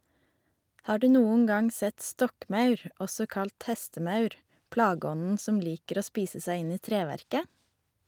Har du noen gang sett stokkmaur , også kalt hestemaur , plageånden som liker å spise seg inn i treverket?